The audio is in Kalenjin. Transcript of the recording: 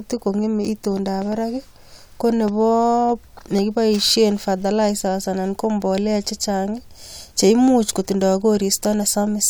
kong'emei itondab barak, konebo, nekiboishen fertilizer anan ko mbolea chechang, che imuch kotindoi koristo nesamis,